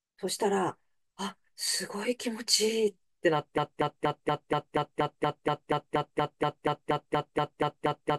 そしたら、あ、すごい気持ちいいってなって、